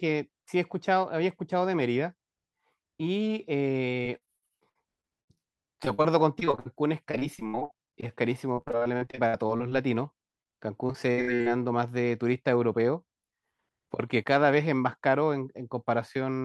que sí he escuchado, había escuchado de Mérida y eh, de acuerdo contigo, Cancún es carísimo y es carísimo probablemente para todos los latinos. Cancún se ha ido llenando más de turistas europeos porque cada vez es más caro en, en comparación